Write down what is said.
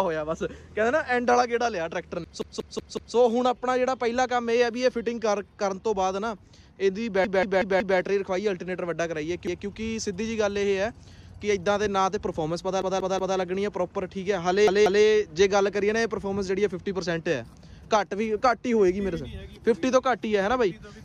ਹੋਇਆ ਬਸ ਕਹਿੰਦੇ ਨਾ ਐਂਡ ਵਾਲਾ ਕਿਹੜਾ ਲਿਆ ਟਰੈਕਟਰ ਨੇ ਸੋ ਹੁਣ ਆਪਣਾ ਜਿਹੜਾ ਪਹਿਲਾ ਕੰਮ ਇਹ ਹੈ ਵੀ ਇਹ ਫਿਟਿੰਗ ਕਰਨ ਤੋਂ ਬਾਅਦ ਨਾ ਇਹਦੀ ਬੈਟਰੀ ਰਖਵਾਈ ਅਲਟਰਨੇਟਰ ਵੱਡਾ ਕਰਾਈਏ ਕਿਉਂਕਿ ਸਿੱਧੀ ਜੀ ਗੱਲ ਇਹ ਹੈ ਕਿ ਇਦਾਂ ਦੇ ਨਾ ਤੇ ਪਰਫਾਰਮੈਂਸ ਪਤਾ ਲੱਗਣੀ ਹੈ ਪ੍ਰੋਪਰ ਠੀਕ ਹੈ ਹਲੇ ਜੇ ਗੱਲ ਕਰੀਏ ਨਾ ਇਹ ਪਰਫਾਰਮੈਂਸ ਜਿਹੜੀ ਹੈ 50% ਹੈ ਘੱਟ ਵੀ ਘੱਟ ਹੀ ਹੋਏਗੀ ਮੇਰੇ ਸੇ 50 ਤੋਂ ਘੱਟ ਹੀ ਹੈ ਹੈਨਾ ਬਾਈ